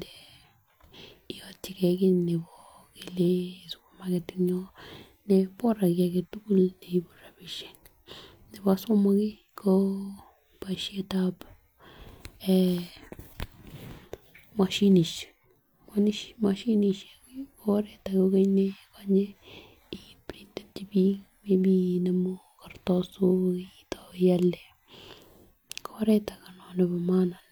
iyotyigee kii nebo ngele supermarket en yon ne bora kii agetutuk neibu rabishek. Nebo somok kii boishetab eeh moshinishek, moshinishek kii ko oret age kokeny nekonye iib ii printenchi bik may be inemu kartasok itou ialde ko oret age non nebo maana